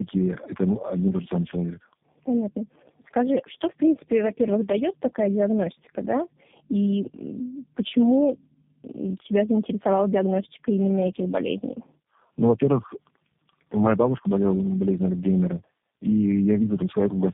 Америке это один и тот же самый человек. Понятно. Скажи, что, в принципе, во-первых, дает такая диагностика, да? И почему тебя заинтересовала диагностика именно этих болезней? Ну, во-первых, моя бабушка болела болезнью Альцгеймера, и я видел, как человек